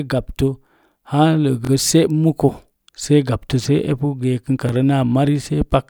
gaptə ləgə se’ muka sə agaptə se’ epu eekukarə naa mari see paku